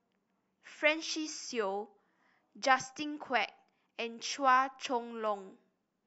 Francis Seow Justin Quek and Chua Chong Long